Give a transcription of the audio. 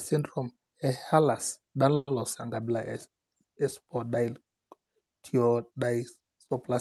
esindirom eEhlers Danlos, enkabila espondylocheirodysplastic?